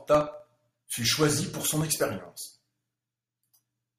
Porta fut choisi pour son expérience.